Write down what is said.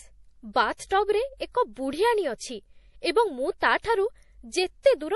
ବାଥ୍‌ଟବ୍‌ରେ ଏକ ବୁଢ଼ିଆଣୀ ଅଛି ଏବଂ ମୁଁ ତା'ଠାରୁ ଯେତେ ଦୂର